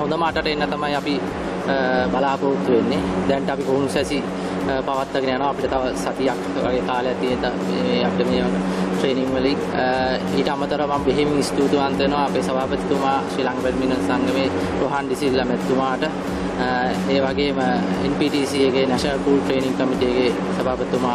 හොඳ මටට එන්න තමයි අපි බලාපොරොත්තු වෙන්නේ දැන්ට අපි කොහුණු සැසි පවත්තගෙන යනවා අපිට තව සතියක් වගේ කාලයක් තියෙන අපිට මේ ට්‍රේනින් වලින් ඊට අමතරව මම බෙහෙම ස්තුතිවන්ත වෙනවා අපේ සභාපතිතුමා ශ්‍රී ලංකා බැඩ්මින්ටන් සංගමේ රොහන් ඩිසිල්ලා මැතිතුමාට ඒ වගේම NPTC එකේ National Pool Training Committee එකේ සභාපතිතුමා